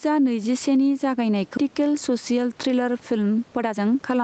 नैजिसेनि जागायनायखौ political social thriller film पडाजों